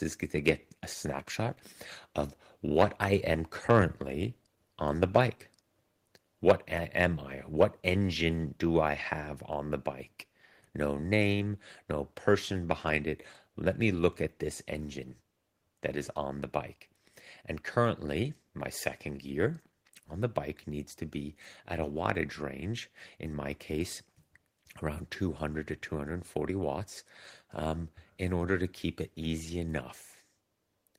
is to get a snapshot of what I am currently on the bike. What a- am I? What engine do I have on the bike? No name, no person behind it. Let me look at this engine that is on the bike. And currently, my second gear on the bike needs to be at a wattage range, in my case, around 200 to 240 watts, um, in order to keep it easy enough.